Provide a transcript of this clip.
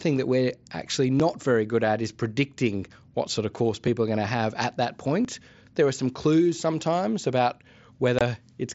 thing that we're actually not very good at is predicting what sort of course people are going to have at that point. There are some clues sometimes about whether it's